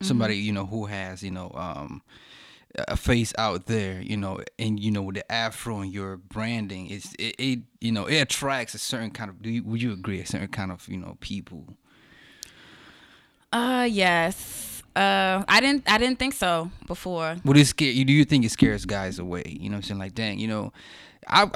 somebody you know who has you know, um, a face out there, you know, and you know with the afro and your branding, it's it, it you know it attracts a certain kind of. Do you, would you agree? A certain kind of you know people. Uh yes. Uh I didn't I didn't think so before. Would it scare you do you think it scares guys away? You know I'm saying? Like dang, you know, I